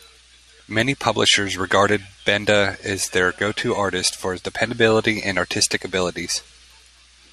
Many publishers regarded Benda as their go-to artist for his dependability and artistic abilities.